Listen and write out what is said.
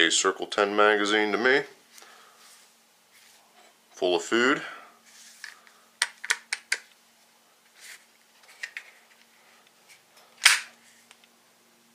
a Circle 10 magazine to me. Full of food.